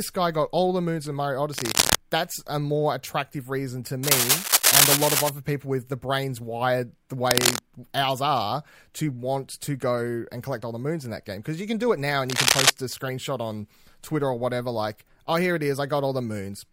guy got all the moons in Mario Odyssey. That's a more attractive reason to me and a lot of other people with the brains wired the way ours are to want to go and collect all the moons in that game. Because you can do it now and you can post a screenshot on Twitter or whatever, like, oh, here it is, I got all the moons.